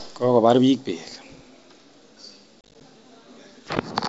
Kokobar biik beek